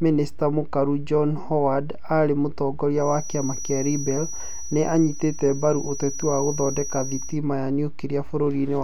mĩnĩsta mũkaru John Howard arĩ mũtongoria wa kĩama kĩa Liberal, nĩ anyitĩte mbaru ũteti wa gũthondeka thitima ya niukiria bũrũri-inĩ